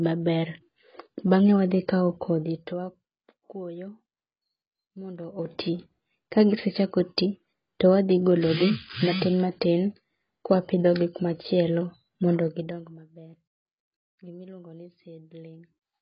maber. Bang'e wadhi kawo kodhi to wakuoyo mondo oti. Kagisechako ti, to wadhi gologi matin matin, kwapidhogi kuma chielo, mondo gidong maber. Gima iluongo ni seedling.